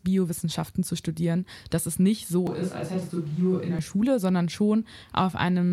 Biowissenschaften zu studieren. Dass es nicht so ist, als hättest du Bio in der Schule, sondern schon auf einem